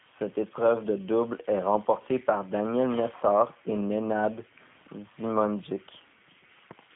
Cette épreuve de double est remportée par Daniel Nestor et Nenad Zimonjić.